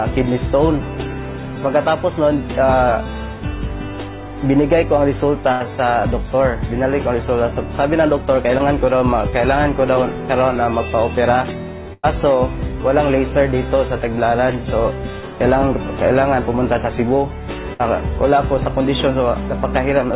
kidney stone. Pagkatapos noon, uh, ah, binigay ko ang resulta sa doktor. Binalik ko ang resulta. sabi ng doktor, kailangan ko daw, kailangan ko daw karon na magpa-opera. Kaso, walang laser dito sa Taglalan. So, kailangan, kailangan pumunta sa Cebu. Uh, wala ko sa kondisyon. So, napakahiram,